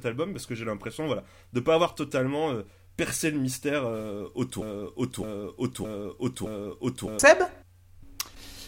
album parce que j'ai l'impression voilà, de ne pas avoir totalement euh, percé le mystère euh, autour. Seb